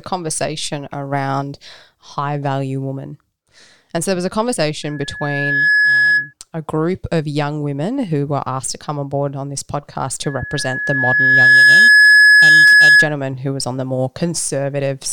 conversation around high value woman. And so there was a conversation between um, a group of young women who were asked to come on board on this podcast to represent the modern young woman and a gentleman who was on the more conservative